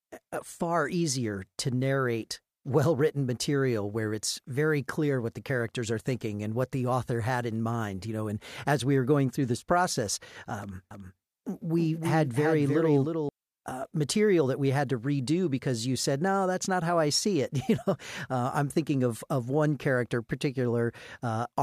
uh, far easier to narrate well written material where it's very clear what the characters are thinking and what the author had in mind. You know, and as we were going through this process, um, we had very little. Uh, material that we had to redo because you said no that's not how i see it you know uh, i'm thinking of of one character particular uh,